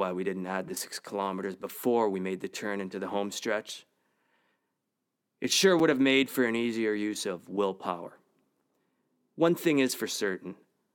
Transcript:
why we didn't add the six kilometers before we made the turn into the home stretch? It sure would have made for an easier use of willpower. One thing is for certain